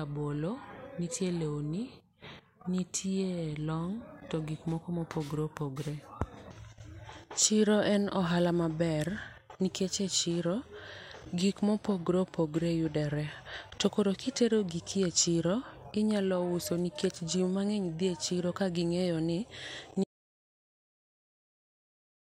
rabolo, nitie lweni, nitie long' to gik moko mopogore opogore. Chiro en ohala maber nikech e chiro gik mopogore opogore yudore. To koro kitero giki e chiro inyalo uso nikech ji mang'eny dhi e chiro ka ging'eyo ni